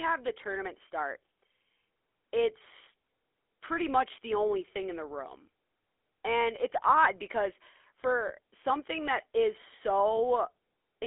have the tournament start it's pretty much the only thing in the room and it's odd because for something that is so